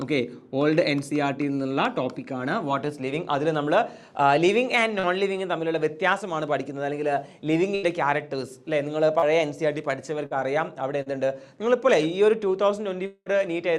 okay old N C R T നിന്നുള്ള ടോപ്പിക്കാണ് what is living അതിൽ നമ്മൾ ലിവിങ് ആൻഡ് നോൺ ലിവിങ് തമ്മിലുള്ള വ്യത്യാസമാണ് പഠിക്കുന്നത് അല്ലെങ്കിൽ ലിവിങ്ങിൻ്റെ ക്യാരക്ടേഴ്സ് അല്ലേ നിങ്ങൾ പഴയ എൻ സി ആർ ടി പഠിച്ചവർക്ക് അറിയാം അവിടെ എന്തുണ്ട് നിങ്ങളിപ്പോൾ ഈ ഒരു ടു തൗസൻഡ് ട്വൻറ്റി നീറ്റ്